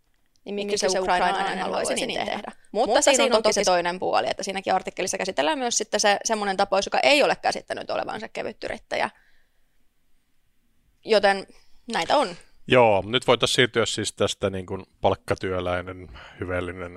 niin miksi se ukrainalainen haluaisi niin tehdä. Mutta siinä on toki se toinen puoli, että siinäkin artikkelissa käsitellään myös sitten se semmoinen tapaus, joka ei ole käsittänyt olevansa kevyttyrittäjä. Joten näitä on. Joo, nyt voitaisiin siirtyä siis tästä niin kuin palkkatyöläinen, hyvällinen